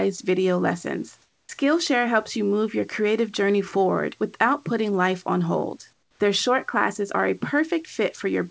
sized video lessons. Skillshare helps you move your creative journey forward without putting life on hold. Their short classes are a perfect fit for your